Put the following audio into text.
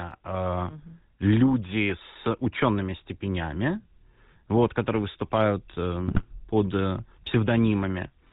э, угу. люди с учеными степенями, вот, которые выступают э, под э, псевдонимами.